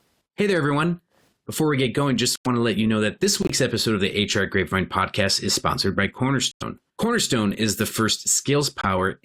Hey there, everyone. Before we get going, just want to let you know that this week's episode of the HR Grapevine podcast is sponsored by Cornerstone. Cornerstone is the first skills power,